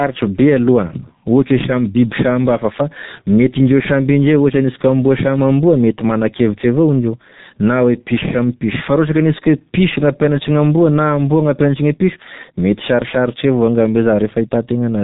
sarotry be aloa, ohatry hoe zany biby samby hafa fa mety indreo samby indreo ,ohatry anisika amboa samy amboa, mety manakevitry evao indreo, na hoe piso samy piso fa raha ohatry ka anisika hoe piso gn'apianatry gn'amboa na amboa gn'ampianatry gne piso, mety sarosarotry evao angamba iza raha e fahitategna